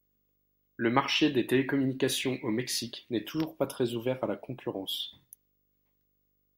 Le marché des télécommunications au Mexique n'est toujours pas très ouvert à la concurrence.